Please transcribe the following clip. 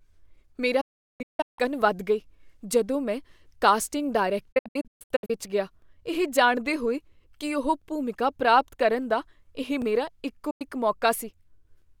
ਮੇਰਾ ਦਿਲ ਦੀ ਧੜਕਣ ਵਧ ਗਈ, ਜਦੋਂ ਮੈਂ ਕਾਸਟਿੰਗ ਡਾਇਰੈਕਟਰ ਦੇ ਦਫ਼ਤਰ ਵਿੱਚ ਗਿਆ, ਇਹ ਜਾਣਦੇ ਹੋਏ ਕੀ ਇਹ ਭੂਮਿਕਾ ਪ੍ਰਾਪਤ ਕਰਨ ਦਾ ਇਹ ਮੇਰਾ ਇੱਕੋ ਇੱਕ ਮੌਕਾ ਸੀ।